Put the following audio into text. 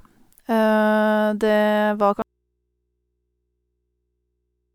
Det var